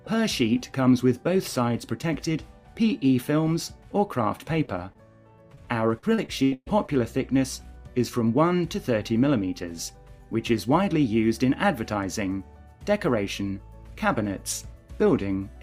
Per sheet comes with both sides protected PE films or craft paper. Our acrylic sheet's popular thickness is from 1 to 30 millimeters, which is widely used in advertising, decoration, cabinets, building,